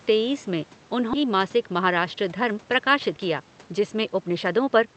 तेईस में, उन्होंने मासिक महाराष्ट्र धर्म प्रकाशित किया, जिसमें उपनिषदों पर